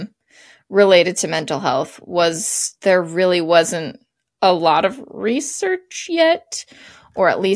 related to mental health was there really wasn't a lot of research yet, or at least